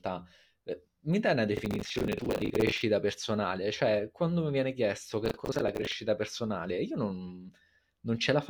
Eh, mi dai una definizione tua di crescita personale? Cioè, quando mi viene chiesto che cos'è la crescita personale, io non, non ce la